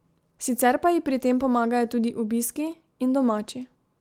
Sicer pa ji pri tem pomagajo tudi obiski in domači.